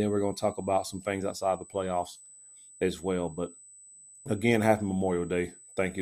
then we're going to talk about some things outside the playoffs as well. But again, happy Memorial Day. Thank you